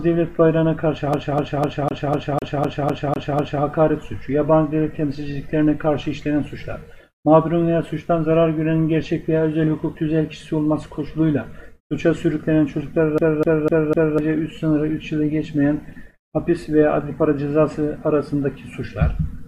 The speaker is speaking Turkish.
devlet bayrağına karşı hakaret suçu, yabancı devlet temsilciliklerine karşı işlenen suçlar, mağdurun veya suçtan zarar görenin gerçek veya özel hukuk tüzel kişisi olması koşuluyla suça sürüklenen çocuklar arasında ayrıca üst sınırı 3 yılı geçmeyen hapis veya adli para cezası arasındaki suçlar,